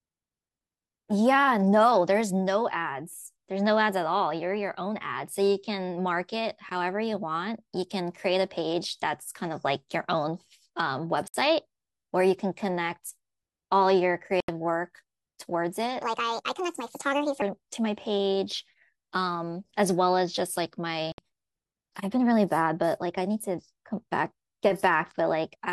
Yeah, no, there's no ads. There's no ads at all. You're your own ad. So you can market however you want. You can create a page that's kind of like your own um, website where you can connect all your creative work towards it. Like I I connect my photography for to my page, um, as well as just like my I've been really bad, but like I need to come back, get back, but like